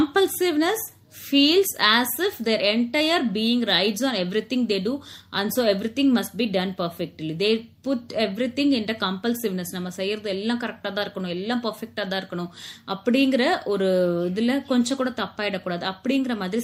compulsiveness feels as if their entire being rides on everything they do and so everything must be done perfectly they put everything என்ற compulsiveness நம்ம செய்கிறது எல்லாம் கரெக்டாக தான் இருக்கணும் எல்லாம் பர்ஃபெக்டாக தான் இருக்கணும் அப்படிங்கிற ஒரு இதில் கொஞ்சம் கூட தப்பாயிடக்கூடாது அப்படிங்கிற மாதிரி